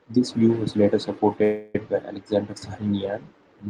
This view was later supported by Alexander Sahinian and